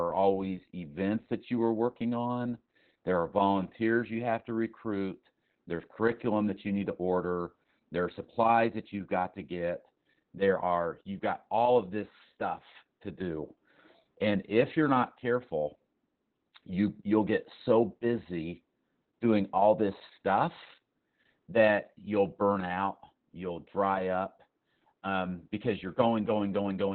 are always events that you are working on. There are volunteers you have to recruit. There's curriculum that you need to order. There are supplies that you've got to get. There are, you've got all of this stuff to do. And if you're not careful, you, you'll get so busy doing all this stuff that you'll burn out, you'll dry up, um, because you're going, going, going, going,